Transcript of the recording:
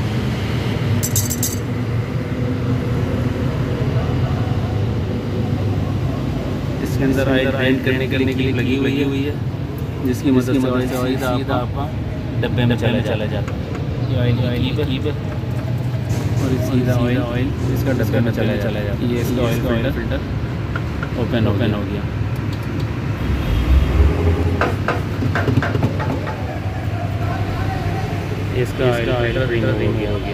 इसके अंदर oil drain करने के लिए कीप लगी हुई है जिसकी मदद से ऑयल सीधा आपका डब्बे में चला जाता है ये ऑयल की कीप है और ये सीधा ऑयल इसका डब्बे में चला जाता है ये इसका ऑयल फ़िल्टर ओपन हो गया इसका ऑयल फ़िल्टर रिमूव हो गया